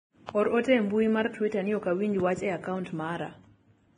or ote e mbui mar twita ni ok awinj wach e akaunt mara